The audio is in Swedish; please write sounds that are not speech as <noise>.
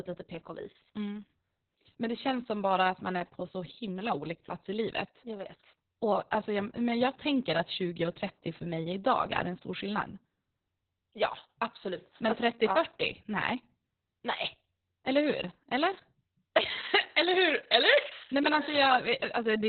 ett lite PK-vis. Mm. Men det känns som bara att man är på så himla olika plats i livet. Jag vet. Och, alltså, jag, men jag tänker att 20 och 30 för mig idag är en stor skillnad. Ja, absolut. Men alltså, 30-40? Ja. Nej. Nej, eller hur? Eller? <laughs> Eller hur? Eller? Nej men alltså, jag, alltså det